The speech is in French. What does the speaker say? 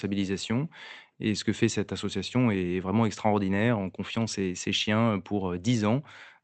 responsabilisation. Et ce que fait cette association est vraiment extraordinaire. en confiant ces, chiens pour 10 ans